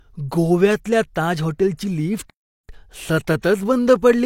गोव्यातल्या ताज हॉटेलची लिफ्ट सततच बंद पडलेली